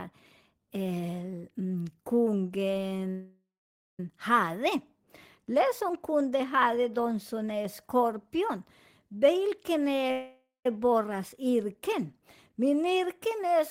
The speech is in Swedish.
eh, kungen Hade. Läs om kunde Hade, de som är skorpion. Vilken är våras yrken? Min yrken är